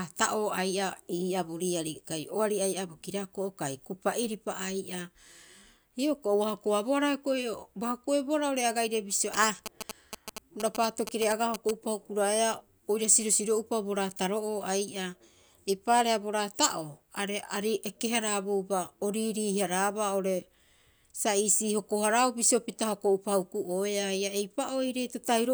raata'oo ai'aa ii'aa bo riari, kai oari ai'aa bo kirako'o, kai kupa'iripa ai'aa. Hioko'i ua hokoabohara hioko'i o, ua hokoebohara oo're aga'ire bisio, a bo rapaato kere'agaa ai hoko'upa hukuraeaa, oira sirosiro'upa bo raataro'oo ai'aa. Eipaareha bo raata'oo, are, arei eke- haraabouba o riirii- haraaba oo'ore sa iisii hoko- haraau bisio pita hoko'upa huku'oea. Haia eipa'oo ei reeto tahiro'oo